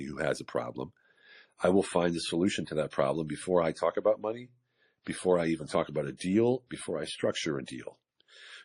who has a problem, I will find a solution to that problem before I talk about money, before I even talk about a deal, before I structure a deal.